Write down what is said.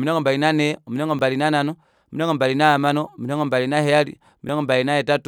omilongo mbali nanhee omilongo mbali nanhano omilongo mbali nahamano omilongo mbali naheyali omilongo mbali nahetatu